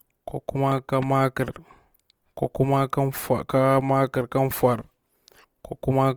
kwakuma ka makar, kwakuma ka fur, kwakuma